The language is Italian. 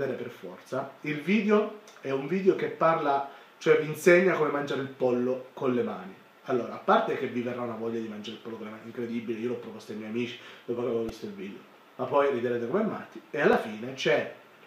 vedere per forza. Il video è un video che parla, cioè vi insegna come mangiare il pollo con le mani. Allora, a parte che vi verrà una voglia di mangiare il pollo con le mani incredibile, io l'ho proposto ai miei amici dopo che avevo visto il video, ma poi riderete come matti. E alla fine c'è